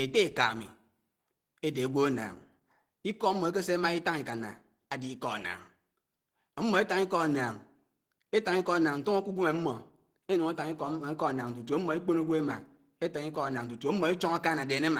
Étté ékámì édé ágwò ánáán, íkó ámmó ékésé émmà ítáñ íkáná ade íkó ánáán. ámmó étàñ íkó ánáán. étán íkò ánáán tùñó k’ùwém ámmó. énàñ étáñ íkó ánááñ tùtù ámmó ékpònògwò émmá, étáñ íkó ánááñ tutu ámmò échóñ ákánádén émmá.